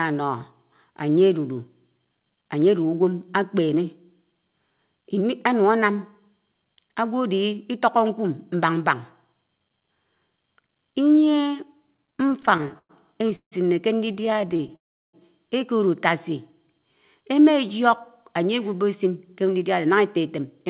ánò ányè ádudu ányè din uwèm ákpènè imi ánùk ánám ágwò ádè itókó nkùm mbán mbáñ, inyié mfáñ ésiné ké ndidiá ádè, ékood ùtási émàjiók ányè éwòpò ésin ké ndidiá ádé